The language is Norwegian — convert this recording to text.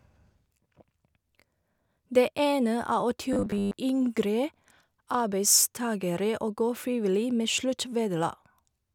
Det ene er å tilby yngre arbeidstagere å gå frivillig med sluttvederlag.